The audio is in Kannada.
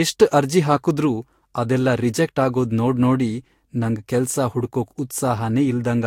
ಎಷ್ಟ್ ಅರ್ಜಿ ಹಾಕುದ್ರೂ ಅದೆಲ್ಲ ರಿಜೆಕ್ಟ್ ಆಗೋದ್ ನೋಡ್ನೋಡಿ ನಂಗ್ ಕೆಲ್ಸ ಹುಡ್ಕೊಕ್ ಉತ್ಸಾಹನೇ ಇಲ್ದಂಗಾಗಿದೆ.